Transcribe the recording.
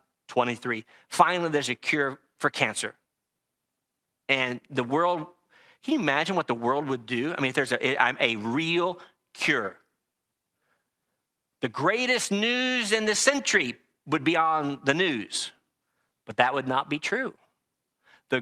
2023, finally there's a cure for cancer. And the world, can you imagine what the world would do? I mean, if there's a, a real cure, the greatest news in the century would be on the news, but that would not be true. The